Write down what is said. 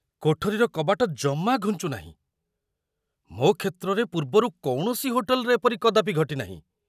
କୋଠରୀର କବାଟ ଜମା ଘୁଞ୍ଚୁନାହିଁ! ମୋ କ୍ଷେତ୍ରରେ ପୂର୍ବରୁ କୌଣସି ହୋଟେଲ୍‌‌ରେ ଏପରି କଦାପି ଘଟିନାହିଁ।